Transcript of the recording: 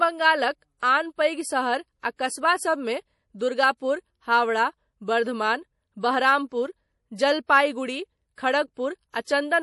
बंगालक आन पैघ शहर आ कस्बा सबमे दुर्गापुर, हावड़ा, बर्धमान, बहरामपुर, जलपाईगुड़ी, खड़गपुर आ चन्दननगर